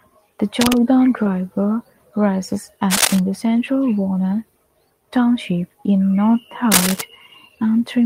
The Jordan River rises at in central Warner Township in northeast Antrim